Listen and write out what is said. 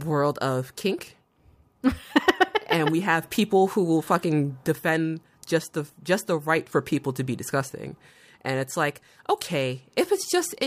world of kink. and we have people who will fucking defend just the just the right for people to be disgusting. And it's like, okay, if it's just in